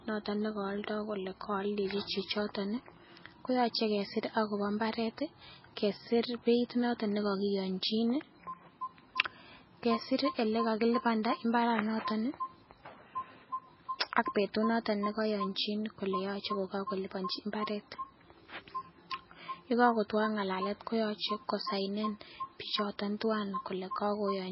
noton negoldo kole kooldechi chichoton iih koyoche kesiir agobo mbareet iih kesiir beeit noton negokionyiinii iih, kesiir iih elekagilibanda mbaraat noton iih ak betut noton negoyonchi kole yoche kobokolibonchi mbareet, ye kagotwo ngalalet koyoche kosainen bichoton twaan kole kagoyonchin